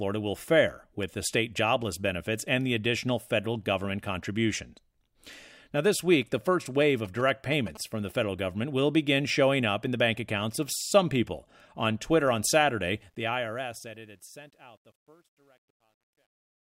Florida will fare with the state jobless benefits and the additional federal government contributions. Now, this week, the first wave of direct payments from the federal government will begin showing up in the bank accounts of some people. On Twitter on Saturday, the IRS said it had sent out the first direct deposit checks.